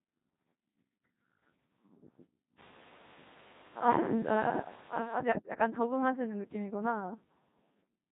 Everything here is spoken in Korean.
아, 진짜요? 아, 아직 약- 약간 적응하시는 느낌이구나.